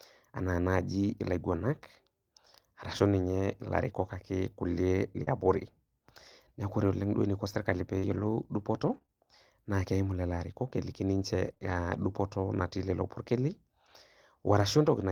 Enaa naaji ilaiguanak, arashu ninye ilairukok ake kulie liabori. Neeku wore oleng' eniko serkali pee eyiolou dupoto, naa keimu lelo arikok eliki ninche naa dupoto natii lelo purkeli, arashu entoki